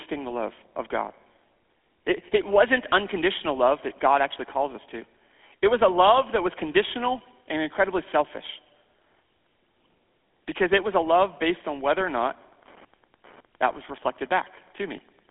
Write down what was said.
wasting the love of God. It, it wasn't unconditional love that God actually calls us to. It was a love that was conditional and incredibly selfish because it was a love based on whether or not that was reflected back to me.